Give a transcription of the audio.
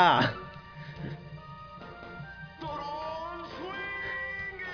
た